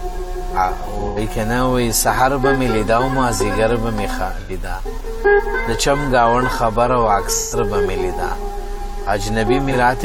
وای کنه وای سحر به مې لیدا او مازیګر به مې لیدا د چم گاون خبره وا اکثر به مې لیدا اجنبي میرات